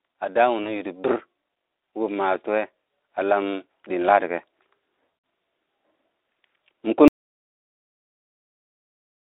ə dəəm wɪnɪ yɪ dɪ bɪr wɪ ɪng mə sʊtʊ wɛ, ə ləm dɪn lədɪkɛ mɪ kʊnʊng